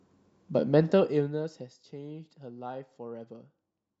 but mental illness has changed her life forever